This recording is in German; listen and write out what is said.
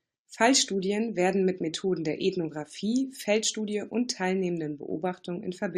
Fallstudien werden mit Methoden der Ethnographie, Feldstudie und teilnehmenden Beobachtung in